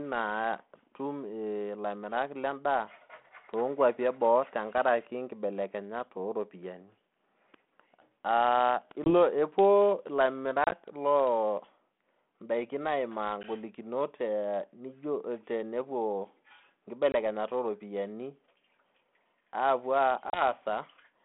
natum lairemok lendaa tenkaraki nkibalekenyat oropiyiani aa epuo lamirak lindakin aimaa ngolikinot tenelo nlibelekenya oropiyani aasa